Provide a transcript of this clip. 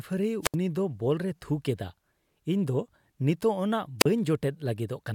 ᱨᱮᱯᱷᱟᱨᱤ, ᱩᱱᱤ ᱫᱚ ᱵᱚᱞ ᱨᱮᱭ ᱛᱷᱩ ᱠᱮᱫᱟ ᱾ ᱤᱧ ᱫᱚ ᱱᱤᱛᱚᱜ ᱚᱱᱟ ᱵᱟᱹᱧ ᱡᱚᱴᱮᱫ ᱞᱟᱹᱜᱤᱫᱚᱜ ᱠᱟᱱᱟ